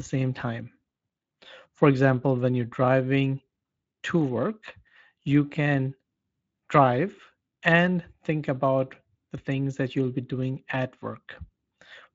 same time. For example, when you're driving to work, you can drive and think about the things that you'll be doing at work.